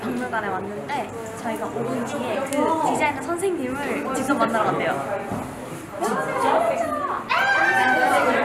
박물관에 왔는데 저희가 5분 뒤에 그 디자이너 선생님을 직접 만나러 갔대요 아, 진짜? 네.